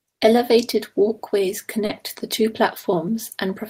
Elevated walkways connect the two platforms and